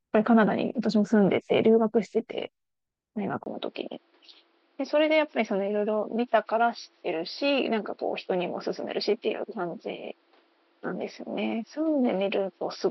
ぱりカナダに私も住んでて、留学してて、大学の時に。で、それでやっぱりそのいろいろ見たから知ってるし、なんかこう人にも勧めるしっていう感じなんですよね。住んでみるとす